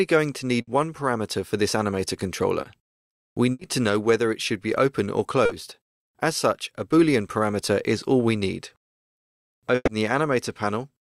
going to need one parameter for this animator controller. We need to know whether it should be open or closed. As such, a boolean parameter is all we need. Open the animator panel